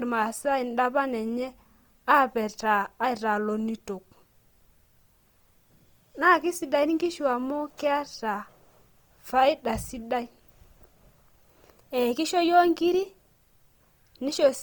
irmasae indapan enye apetaa aitaa lonitok naa kisidaini nkishu amu keeta faida sidai ekisho iyiok nkiri nisho